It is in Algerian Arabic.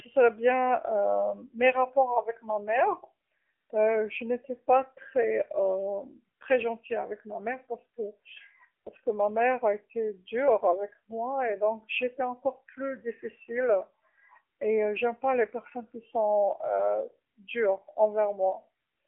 هذا جيد علاقتي مع والدتي، لم أكن لطيفا جدا مع والدتي لأن والدتي كانت قاسيه علي وبالتالي كنت أكثر صعوبه وليس الأشخاص الذين قساة معي، وأنا نادم